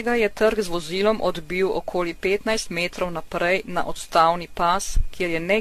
je trk z vozilom odbil okoli petnajst metrov naprej na odstavni pas, kjer je